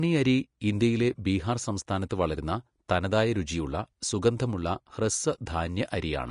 അരി ഇന്ത്യയിലെ ബീഹാർ സംസ്ഥാനത്ത് വളരുന്ന തനതായ രുചിയുള്ള, സുഗന്ധമുള്ള, ഹ്രസ്വ ധാന്യ അരിയാണ്.